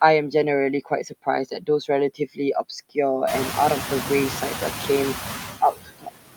I am generally quite surprised that those relatively obscure and out of the way sites came out to top